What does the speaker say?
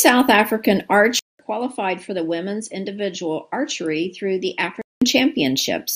South African archer qualified for the women's individual archery through the African Championships.